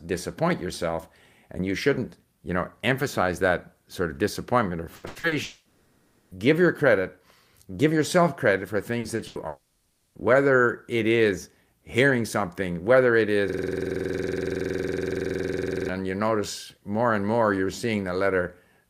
disappoint yourself. And you shouldn't, you know, emphasize that sort of disappointment or frustration. give your credit, give yourself credit for things that you whether it is hearing something, whether it is, and you notice more and more you're seeing the letter